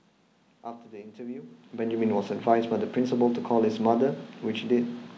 after the interview Benjamin was advised by the Principal to call his mother which did